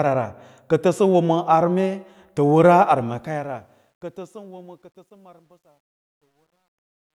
kə tə sə woma arme tə wəraa armekaya ra kətə sən wo ma kə tə sə mar mbəsa wəraa mbə ɓə